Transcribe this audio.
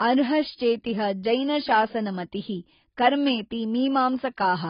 ಅರ್ಹಶ್ಚೇತಿಹ ಜೈನಶಾಸನಮತಿಃ ಕರ್ಮೇತಿ ಮೀಮಾಂಸಕಾಃ।